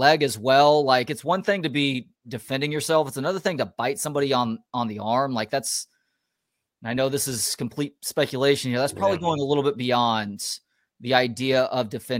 leg as well. Like it's one thing to be defending yourself; it's another thing to bite somebody on on the arm. Like that's. I know this is complete speculation here. That's probably yeah. going a little bit beyond the idea of defending